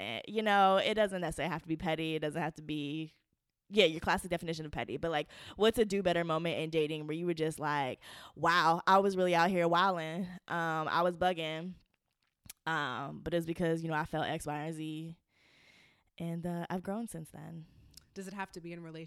moment. You know, it doesn't necessarily have to be petty. It doesn't have to be yeah, your classic definition of petty, but like, what's a do better moment in dating where you were just like, wow, I was really out here wilding, um, I was bugging, um, but it's because you know I felt X, Y, and Z, and uh, I've grown since then. Does it have to be in relation